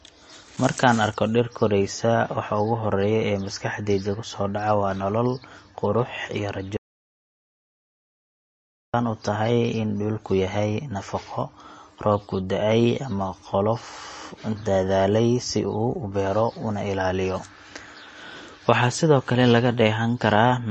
Markaan arko dhir koraysa, waxa ugu horreeya ee maskaxdayda ku soo dhaca waa nolol, qurux, iyo rajo. astaan u tahay in dhulku leeyahay nafaqo, roobku da’ay, ama qof dadaalay si uu u beero una ilaaliyo. Waxaa sidoo kale laga dheehan karaa